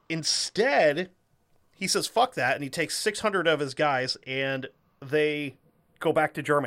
instead, he says, fuck that. And he takes 600 of his guys and they go back to Germany.